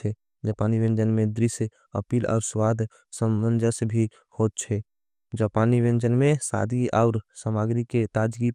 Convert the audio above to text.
जपानी विन्जन में द्री से अपिल और स्वाध सम्मन्जा से भी होच्छे। जपानी विन्जन में साधी और समागरी के ताज़गी